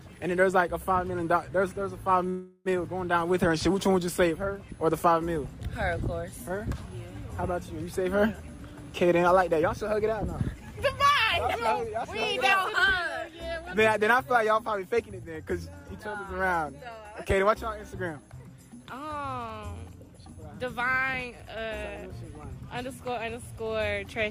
and then there's like a five million dollar there's there's a five mil going down with her and shit. Which one would you save, her or the five mil? Her, of course. Her. Yeah. How about you? You save her? Okay, then I like that. Y'all should hug it out now. Goodbye. we don't hug. then, then I feel like y'all probably faking it then, cause each nah, other's around. Nah. Okay, then watch y'all Instagram. Um, divine uh, underscore underscore